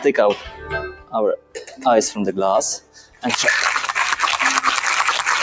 Take out our ice from the glass and check.